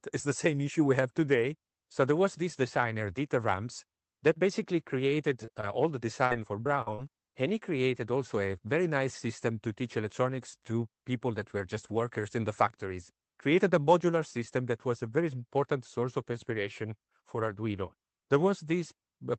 It's the same issue we have today. So there was this designer, Dieter Rams, that basically created uh, all the design for Braun and he created also a very nice system to teach electronics to people that were just workers in the factories. Created a modular system that was a very important source of inspiration for Arduino. There was this uh,